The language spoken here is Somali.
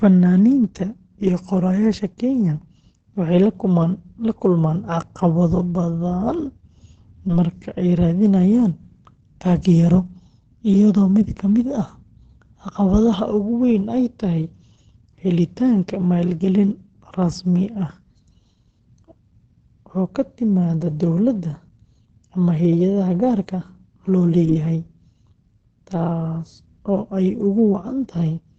Fannaaniinta iyo qoraayaasha Kenya waxay la kulmaan caqabado badan marka ay raadinayaan taageero, iyadoo mid ka mid ah caqabadaha ugu weyn ay tahay helitaanka maalgelin rasmi ah oo ka timaada dowladda ama hay’adaha gaarka loo leeyahay, taas oo ay ugu wacan tahay